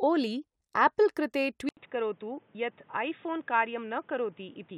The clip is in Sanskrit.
ओली आपल् कृते ट्वीट् करोतु यत् ऐफोन् कार्यं न करोति इति